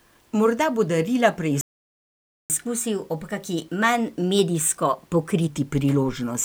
Morda bo darila preizkusil ob kaki manj medijsko pokriti priložnosti?